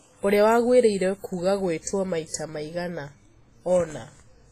ũria wagũirĩire kũga gũitwo maita maigana ona.